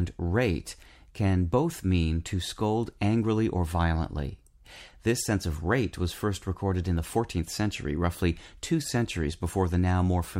rate can both mean to scold angrily or violently. This sense of rate was first recorded in the 14th century, roughly two centuries before the now more